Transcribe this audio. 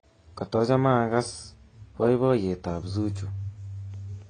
Kotochome akass boiboiyetab Zuchu